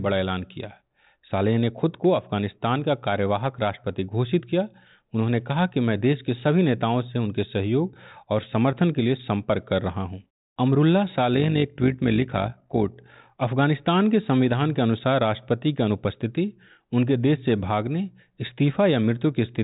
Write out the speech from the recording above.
बड़ा ऐलान किया सालेह ने खुद को अफगानिस्तान का कार्यवाहक राष्ट्रपति घोषित किया उन्होंने कहा कि मैं देश के सभी नेताओं से उनके सहयोग और समर्थन के लिए संपर्क कर रहा हूँ अमरुल्ला सालेह ने एक ट्वीट में लिखा कोट अफगानिस्तान के संविधान के अनुसार राष्ट्रपति की अनुपस्थिति उनके देश से भागने इस्तीफा या मृत्यु की स्थिति